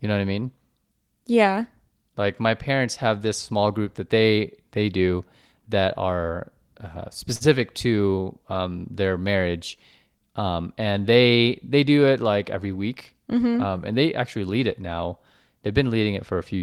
You know what I mean? Yeah. Like my parents have this small group that they they do that are uh, specific to um, their marriage, um, and they they do it like every week, mm-hmm. um, and they actually lead it now. They've been leading it for a few